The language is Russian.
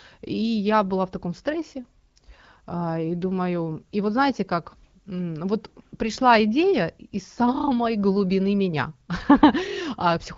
И я была в таком стрессе. А, и думаю, и вот знаете как, вот пришла идея из самой глубины меня. а